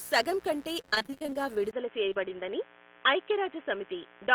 సగం కంటే అధికంగా విడుదల చేయబడిందని ఐఖ్యరాజ్యసమితి డాక్యుమెంట్లు